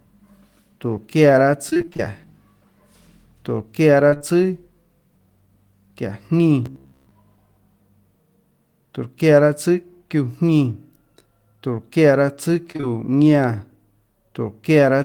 tórå çiáã tsùâ çiáhå tórå çiáã tsùâ çiáhå jñínã, tórå çiáã tsùâ çiúã jnínã, tórå çiáã tsùâ çiúã ñánã, tórå çiáã